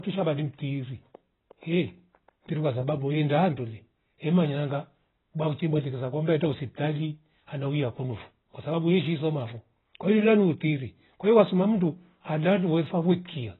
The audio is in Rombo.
tishwa badi mtiri ehh mtiri kwasabu enda handoli emanya nanga bauchimbwe eti kisa kwamba eta hospitali ana wuiya kunufu kwasababu yezshi soma vo kwa yula ni utiri kwayo wasoma mndu ala luweva wekia